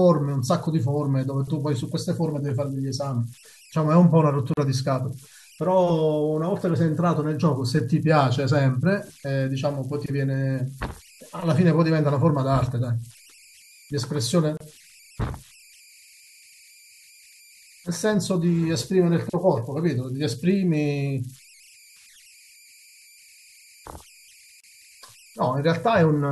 forme, un sacco di forme, dove tu poi su queste forme devi fare degli esami. Diciamo è un po' una rottura di scatole. Però una volta che sei entrato nel gioco, se ti piace sempre, eh, diciamo poi ti viene, alla fine poi diventa una forma d'arte, dai, di espressione, nel senso di esprimere il tuo corpo, capito? Ti esprimi No, in realtà è un,